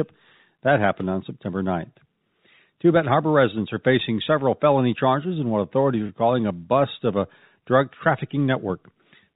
That happened on September 9th. Two Benton Harbor residents are facing several felony charges in what authorities are calling a bust of a drug trafficking network.